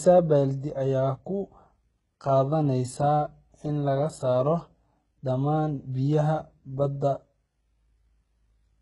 baaldi ayay ku qaadanaysaa in laga saaro dhammaan biyaha badda